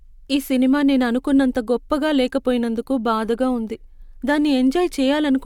ఈ సినిమా నేను అనుకున్నంత గొప్పగా లేకపోయినందుకు బాధగా ఉంది. దాన్ని ఎంజాయ్ చేయాలనుకుంటూ